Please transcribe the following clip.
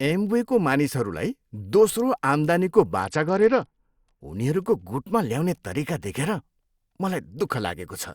एमवेको मानिसहरूलाई दोस्रो आम्दानीको वाचा गरेर उनीहरूको गुटमा ल्याउने तरिका देखे मलाई दुःख लागेको छु।